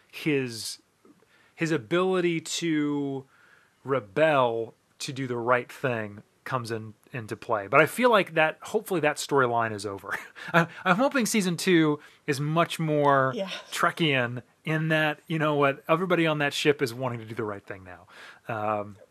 his his ability to rebel to do the right thing comes in into play. But I feel like that hopefully that storyline is over. I, am hoping season two is much more yeah. Trekkian in that you know what everybody on that ship is wanting to do the right thing now. Um,